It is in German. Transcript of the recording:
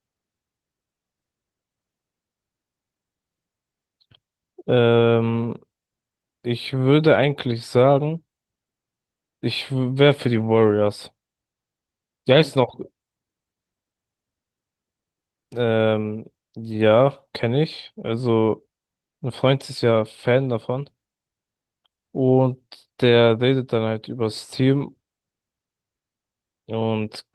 Ähm, ich würde eigentlich sagen, ich wäre für die Warriors. Die heißt noch, ähm, ja, kenne ich. Also. Ein Freund ist ja Fan davon und der redet dann halt übers Team und